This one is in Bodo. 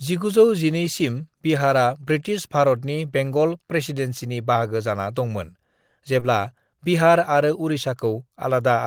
1912 सिम बिहारा ब्रिटिश भारत नि बेंगल प्रेसीडेंसीनि बाहागो जाना दंमोन जेब्ला बिहार आऱो उड़ीसाखौ आलादा